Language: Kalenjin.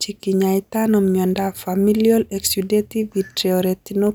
kinyaita ano miondop familial exudative vitreoretinopathy